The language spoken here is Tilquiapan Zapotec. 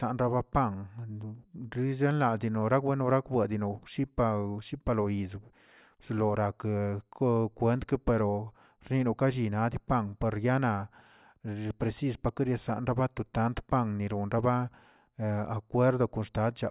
chensarabapat kwedino shipa gushipa lo yiz, florakeꞌ ko kwentrabk rino ka llinaꞌpan par yana precis para kayanraba to tant pan nir raba akwerdo kon xta